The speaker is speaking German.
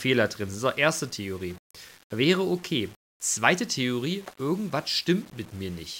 Fehler drin sind. So, erste Theorie. Wäre okay. Zweite Theorie, irgendwas stimmt mit mir nicht.